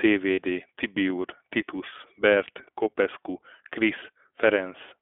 CVD, Tibiur, Titus, Bert, Kopescu, Krisz, Ferenc,